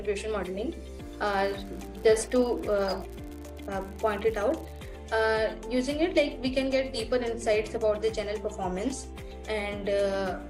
attribution modeling. Uh, just to uh, uh, point it out, uh, using it like we can get deeper insights about the channel performance and uh,